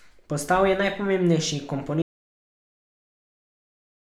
Postal je najpomembnejši komponist